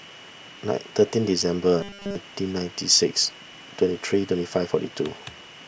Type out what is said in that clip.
nine thirteen December nineteen ninety six twenty three twenty five forty two